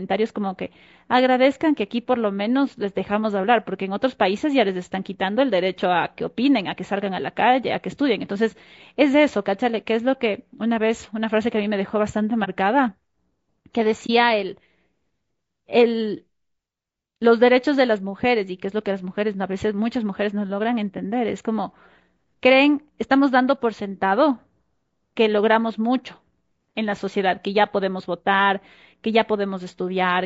comentarios como que Agradezcan que aquí por lo menos les dejamos hablar, porque en otros países ya les están quitando el derecho a que opinen, a que salgan a la calle, a que estudien. Entonces, es eso, cáchale, que es lo que una vez, una frase que a mí me dejó bastante marcada, que decía el, el, los derechos de las mujeres y que es lo que las mujeres, no- a veces muchas mujeres no logran entender. Es como, creen, estamos dando por sentado que logramos mucho en la sociedad, que ya podemos votar, que ya podemos estudiar,